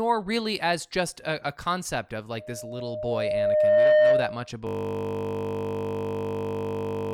nor really as just a, a, concept of like this little boy Anakin. We don't know that much about